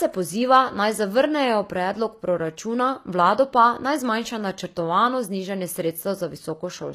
poziva, naj zavrnejo predlog proračuna, vlado pa, naj zmanjša načrtovano znižanje sredstev za visoko